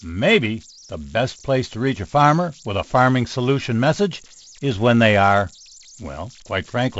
Maybe the best place to reach a farmer with a farming solution message is when they are, well, quite frankly,